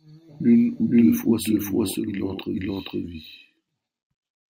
Une ou deux fois seulement, il entrevit…